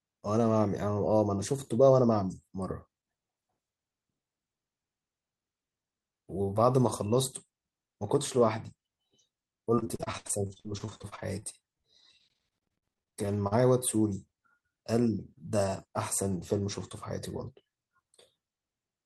وانا بعمل أنا- اه ما انا شفته بقى وانا بعمل مره وبعد ما خلصته ما كنتش لوحدي قلت ده احسن فيلم شفته في حياتي كان معايا واد سوري قال ده احسن فيلم شفته في حياتي برضه